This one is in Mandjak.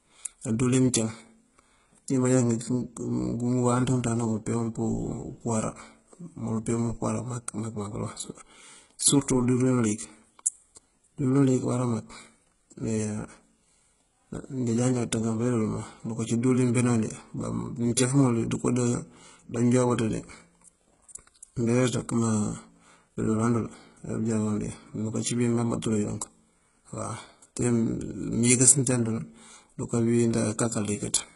ná díwëlin mëncam njí manjá ngëwáanţ ngëmënţandana ngun peengu pëwará ngumpee ngun pëwará mak mak surëtu díwëlin uliyëk. Díwëlin uliyëk awará mak me njá jáaţ njá kaţënkan pëwel dël dika ací díwëlin mbeno dí. Mëncaf mël dí dënko ndajuwáabëţ dí mbeeraţ këma iyolan dël ajá bunjá joolandin aruka ací mi mbamba tulo ngun waw tee mënyëkësaţan dul këdukabí win da kak alikiţ.